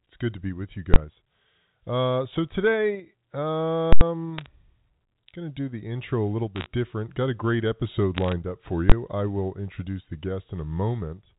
It's good to be with you guys. Uh, so today, um, gonna do the intro a little bit different. Got a great episode lined up for you. I will introduce the guest in a moment,